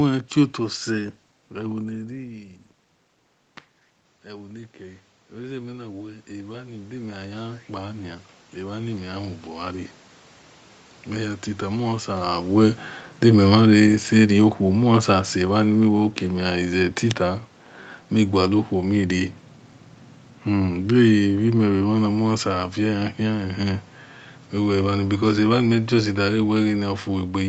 those evonare evonikea oaze menawe avmi dimihipan avanimehimobo ara mitota mehisewedimivarserouho musevani we ok weaevaita mi valouho more divimeramani ohiseveya ah eh avanimi justi davawe